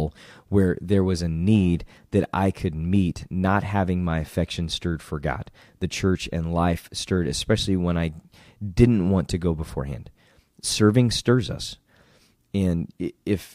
where there was a need that I could meet, not having my affection stirred for God, the church and life stirred, especially when I didn't want to go beforehand. Serving stirs us. And if